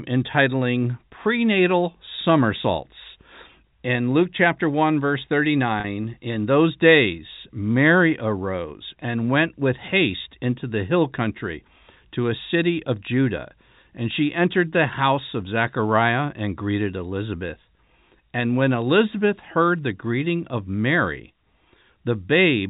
entitling Prenatal Somersaults. In Luke chapter 1, verse 39, in those days Mary arose and went with haste into the hill country to a city of Judah, and she entered the house of Zachariah and greeted Elizabeth. And when Elizabeth heard the greeting of Mary, the babe